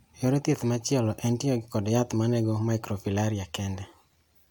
Yor thieth machielo en tiyo kod yath manego microfilariae kende.